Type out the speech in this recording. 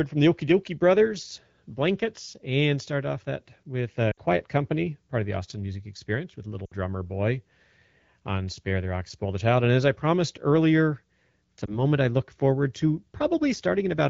from the Okee Dokee Brothers, Blankets, and started off that with uh, Quiet Company, part of the Austin Music Experience, with Little Drummer Boy on Spare the Rock, Spoil the Child. And as I promised earlier, it's a moment I look forward to, probably starting in about